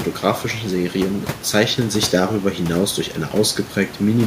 fotografischen Serien zeichnen sich darüber hinaus durch eine ausgeprägt